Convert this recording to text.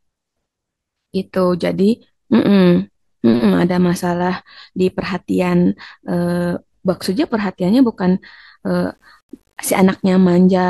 itu jadi mm-mm, mm-mm, ada masalah di perhatian eh, maksudnya perhatiannya bukan eh, si anaknya manja